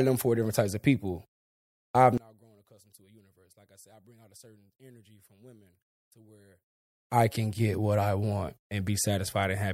of them four different types of people, I've now grown accustomed to a universe. Like I said, I bring out a certain energy from women to where I can get what I want and be satisfied and